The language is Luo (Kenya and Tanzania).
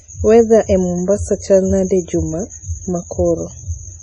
Weather e Mombasa chal nade juma ma koro?